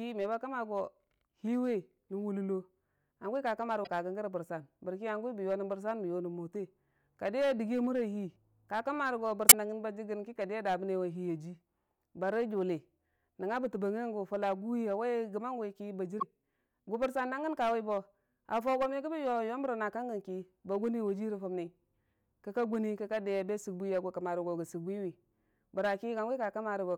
me ba kəmma go hii we nən wulullo hangu ka kəmmarə kagən nən bɨrban barki hangu bə yo nən bɨrsan bə yonən mwote ka yəgi a digi a mura hii, ka kəmmarə go bɨrsan da aən ba jigənki, ka yigi a damənewa hiiya ji, bari juli, nəngnga bəɨi banggigu fulla guwe a waiye gəmmi yangu ki ba jire, gu bɨrsan da gən kawibo bə Faugo megəbə yoyem nən nakan giyən ki ba guna guna ji rə funni, kəka gune ka sig bwi agwa kəmmare go kə sɨg bwiwi, bəra ki hangu ka kəmmarə go